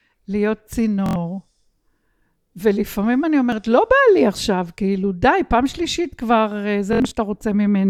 להיות צינור. ולפעמים אני אומרת, לא בא לי עכשיו, כאילו, די, פעם שלישית כבר, אה, זה מה שאתה רוצה ממני.